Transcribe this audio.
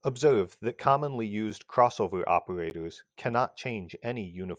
Observe that commonly used crossover operators cannot change any uniform